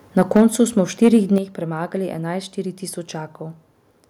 Na koncu smo v štirih dneh premagali enajst štiritisočakov.